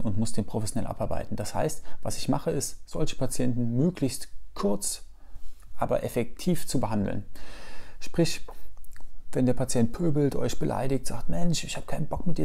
und muss den professionell abarbeiten. Das heißt, was ich mache, ist, solche Patienten möglichst kurz aber effektiv zu behandeln. Sprich, wenn der Patient pöbelt, euch beleidigt, sagt, Mensch, ich habe keinen Bock mit dir